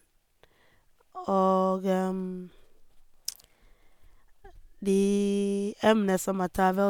Og de emner som jeg tar, er